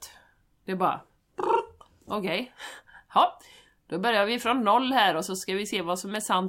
Det är bara... Okej. Okay. Då börjar vi från noll här och så ska vi se vad som är sant